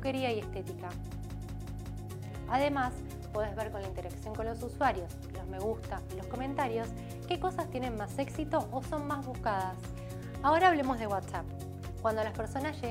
peluquería y estética. Además, puedes ver con la interacción con los usuarios, los me gusta y los comentarios, qué cosas tienen más éxito o son más buscadas Ahora hablemos de WhatsApp. Cuando las personas